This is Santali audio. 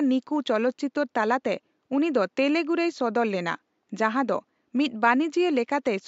ᱱᱤᱠᱩ ᱪᱚᱞᱚᱛᱪᱤᱛᱟᱹᱨ ᱛᱟᱞᱟᱛᱮ ᱩᱱᱤ ᱫᱚ ᱛᱮᱞᱮᱜᱩ ᱨᱮᱭ ᱥᱚᱫᱚᱨ ᱞᱮᱱᱟ, ᱡᱟᱸᱦᱟ ᱫᱚ ᱢᱤᱫ ᱵᱟᱹᱱᱤᱡᱤᱭᱟᱹ ᱞᱮᱠᱟᱛᱮᱭ